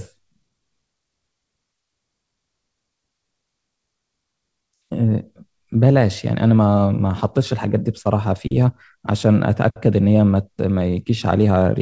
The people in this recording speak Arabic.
آه، بلاش يعني انا ما ما حطيتش الحاجات دي بصراحه فيها عشان اتاكد ان هي ما ت- ما يجيش عليها